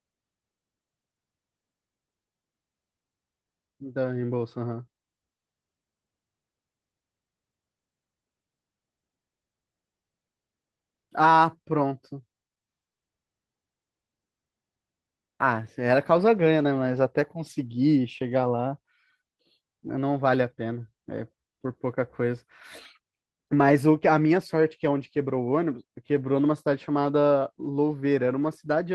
Da reembolso, aham. Ah, pronto. Ah, era causa ganha, né? Mas até conseguir chegar lá. Não vale a pena. É por pouca coisa. Mas o, que- a minha sorte, que é onde quebrou o ônibus, quebrou numa cidade chamada Louveira. Era uma cidade